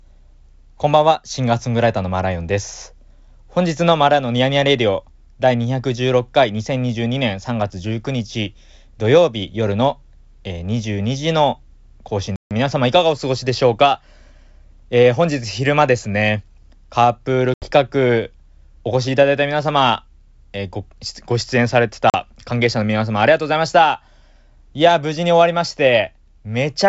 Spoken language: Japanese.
こんばんは、シンガーソングライターのマライオンです。本日のマライオンのニヤニヤレディオ、第216回2022年3月19日土曜日夜の、えー、22時の更新皆様いかがお過ごしでしょうかえー、本日昼間ですね、カープール画、お越しいただいた皆様、えー、ご、ご出演されてた関係者の皆様ありがとうございました。いや、無事に終わりまして、めち